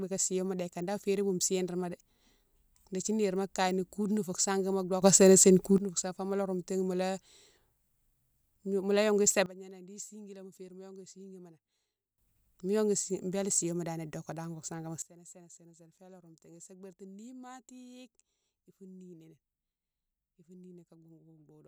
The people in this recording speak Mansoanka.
biké siyoma dé ikane dane férine wo chig-réma dé, dékdi nirema kaye ni koude ni fou sanguima doké sini- sini koude ni son fou mola roumtini mola- mola yongouni sabagna nan ni sigui nimo férine mo yongou siguima nan, mo yongou, bélé siyoma dani doké dane wo sangama sini- sini- sini- sini fo ila roumtighi isa berti ni mati fou ni ninine ifou ni ninine ka bougone wo